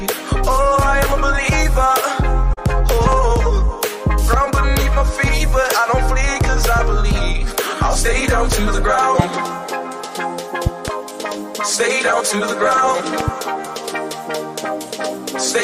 Oh, I am a believer. Oh, ground beneath my feet, but I don't flee cause I believe. I'll stay down to the ground. Stay down to the ground. Stay